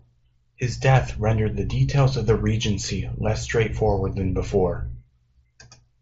His death rendered the details of the Regency less straightforward than before.